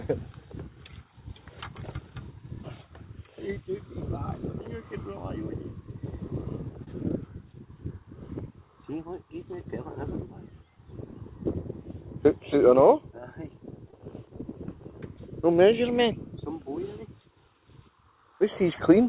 you do be back. You can rely on you. See, look, he's my pellet everywhere. Suit or no? Aye. No This tea's clean.